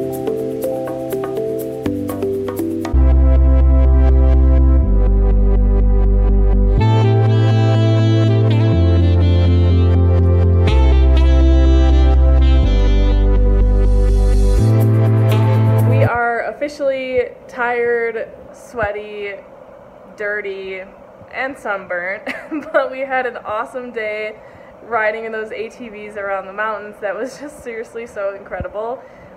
tired, sweaty, dirty, and sunburnt, but we had an awesome day riding in those ATVs around the mountains that was just seriously so incredible.